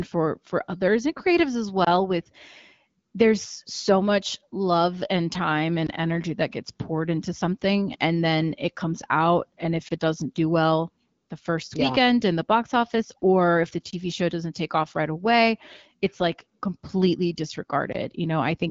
for for others and creatives as well with there's so much love and time and energy that gets poured into something and then it comes out and if it doesn't do well the first yeah. weekend in the box office or if the TV show doesn't take off right away it's like completely disregarded you know i think